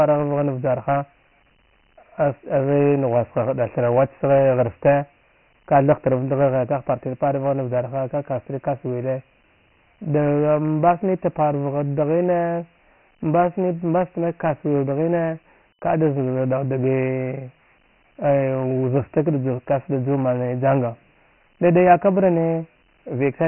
wujarha azeyee naghwaska ghaɗa thra wa-ce-gharste, ka ee-thaghtiv-thaghe, kaghe partiri par vagha nay wujarha ka'ghe kas leri-kas ghe a wulin dee mbasne te parvagha daghyne aste mbasnaya kas-wule daghyne ka'a da zardaghar dage wuza ce kasda mann janga deda yaka bara ne biksane